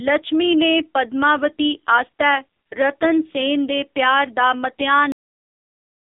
लछमी ने पद्मावती आस्तै रतनसेन दे प्यार दा म्तेहान